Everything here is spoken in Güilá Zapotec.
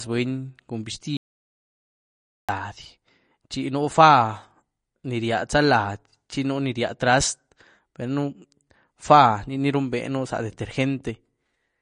büny cun bixthily lády chi núzá faah ni ríahdy lady chi nú ni ríahdy trast´. faah ni ni runbeën za detergente.